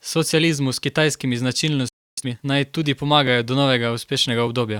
Socializmu s kitajskimi značilnostmi naj tudi pomagajo do novega uspešnega obdobja.